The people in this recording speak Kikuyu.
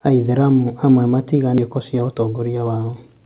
aithĩramu amwe matiganĩire ciĩko cia atongoria ao